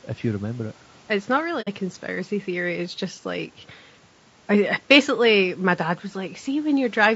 if you remember it. It's not really a conspiracy theory. It's just like I, basically my dad was like, "See, when you're driving